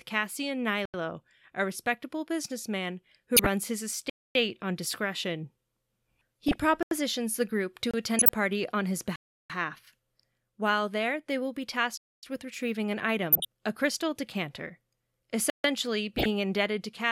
Cassian Nilo, a respectable businessman who runs his estate on discretion. He propositions the group to attend a party on his behalf. While there, they will be tasked with retrieving an item, a crystal decanter. Essentially, being indebted to